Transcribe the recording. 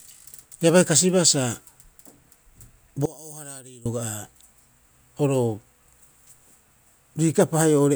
ia bai kasibaa sa bo a'oo- haraarei roga'a oro riikapahe oo'ore